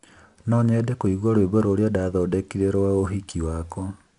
No nyende kũigua rwĩmbo rũrĩa ndaathondekire rwa ũhiki wakwa.